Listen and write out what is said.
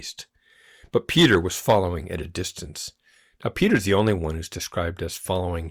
But Peter was following at a distance. Now, Peter's the only one who's described as following